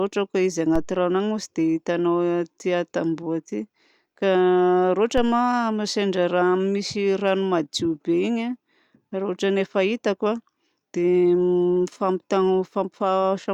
loatra aho fa izy anaty rano any moa tsy dia hitanao aty atamboho aty. Ka raha ohatra moa raha sendra misy rano madio be iny raha ohatra ny efa hitako a dia mifampitaogno mifampi-